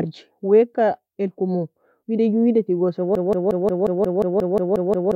waeka elkomu, wida ju weida tigosa goni